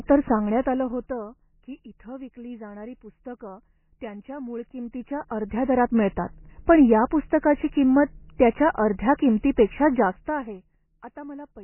तर सांगण्यात आलं होतं की इथं विकली जाणारी पुस्तकं त्यांच्या मूळ किंमतीच्या अर्ध्या दरात मिळतात, पण या पुस्तकाची किंमत त्याच्या अर्ध्या किंमतीपेक्षा जास्त आहे. आता मला